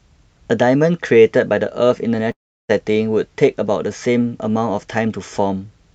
a diamond created by the earth in a natural setting would take about the same amount of time to form